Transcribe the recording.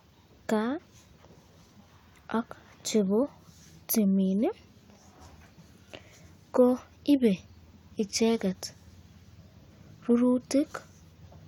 kaa ak chebo timin ko ibei icheket rurutik